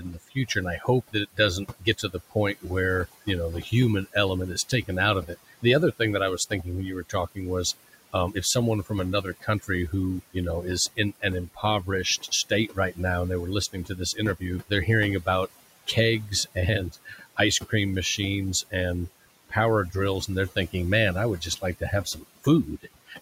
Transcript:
in the future. And I hope that it doesn't get to the point where, you know, the human element is taken out of it. The other thing that I was thinking when you were talking was um, if someone from another country who, you know, is in an impoverished state right now and they were listening to this interview, they're hearing about kegs and ice cream machines and power drills and they're thinking, man, I would just like to have some food